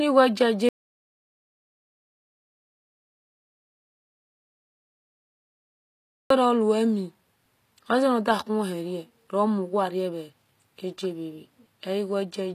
aniguo gigie uwerowemi ozeathuhe ni romowa niagevava eiguo gi